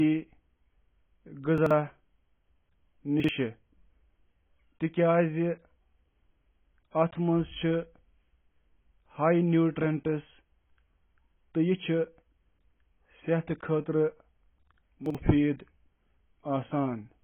ٲسِتھ تِکیازِ تِم چھِ واریاہ فٲیدٕ پیش کران، بشمول ۔ صحتُک ذائقہٕ، پٲئیدٲری تہٕ باقی۔